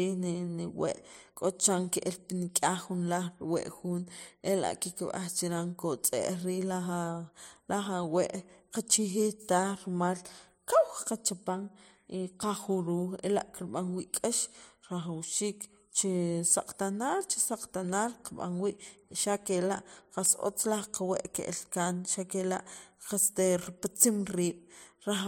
niwee' k'o chan keel pinkyaj jun laj ru wee' jun ela' ki kib'aaj richaran kotz'eej riij laja laja awee' kachijiij taaj rimal kuuw ka chapaan e qa juruuj ela' kirb'an wii' k'ax rajawxiik che saq'tanaal chi saq'tanaal kab'an wii' xa kela' kas otz' laj kawee' kel kaan xa kela' kaste ripatziim riib'